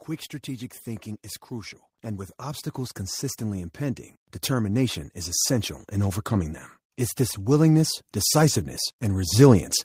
quick strategic thinking is crucial. And with obstacles consistently impending, determination is essential in overcoming them. It's this willingness, decisiveness, and resilience